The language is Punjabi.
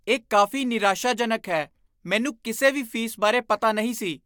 ਇਹ ਕਾਫ਼ੀ ਨਿਰਾਸ਼ਾਜਨਕ ਹੈ। ਮੈਨੂੰ ਕਿਸੇ ਵੀ ਫ਼ੀਸ ਬਾਰੇ ਪਤਾ ਨਹੀਂ ਸੀ।